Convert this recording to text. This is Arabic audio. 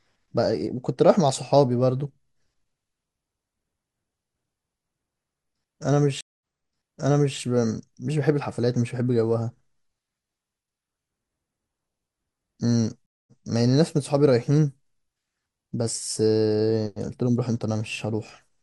بقى كنت رايح مع صحابي برضو أنا مش ب... مش بحب الحفلات مش بحب جوها مم، مع إن ناس من صحابي رايحين بس آه، قلت لهم روح أنت أنا مش هروح